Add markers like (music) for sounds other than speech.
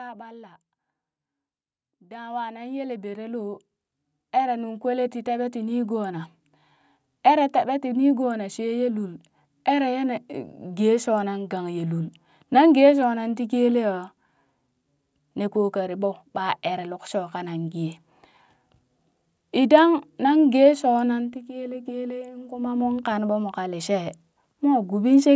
ta ɓalla, dangha wa nan yele bereloo eree nung kwele ti teɓe ti nigona, eree teɓee tii niigona she ye lul, eree yana yi (hesitation) gee shoo nan ganye lul, nan gee shoo nan ti kelee aa? nee ko kari ɓo ɓa eree luk shoo ka nan gee, idan nan gee shoo nan ti kele kele, in kuma mong kan ɓoka mo ka lishee, mwa guɓin sheeke